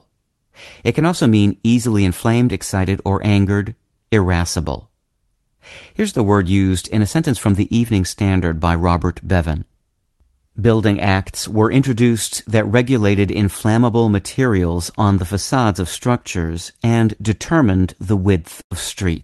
It can also mean easily inflamed, excited, or angered, irascible. Here's the word used in a sentence from the Evening Standard by Robert Bevan. Building acts were introduced that regulated inflammable materials on the facades of structures and determined the width of streets.